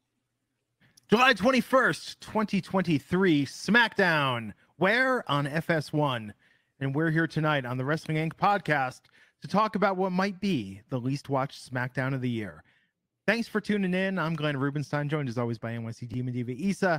July 21st, 2023, SmackDown, where on FS1. And we're here tonight on the Wrestling Inc. podcast to talk about what might be the least watched SmackDown of the year. Thanks for tuning in. I'm Glenn Rubenstein, joined as always by NYC Demon Diva Isa